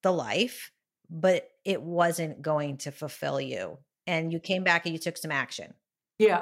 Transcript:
the life, but it wasn't going to fulfill you. And you came back and you took some action. Yeah,